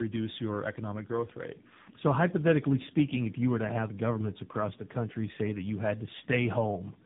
reduce your economic growth rate. So hypothetically speaking, if you were to have governments across the country say that you had to stay home